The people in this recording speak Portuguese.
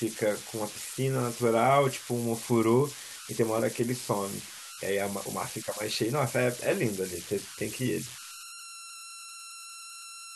fica com uma piscina natural, tipo um ofurô, e tem uma hora que ele some. E aí a ma- o mar fica mais cheio. Nossa, é, é lindo ali, você tem que ir.